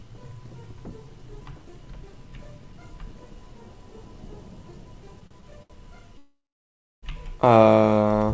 Uh,